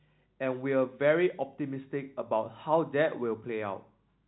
and we're very optimistic about how that will play out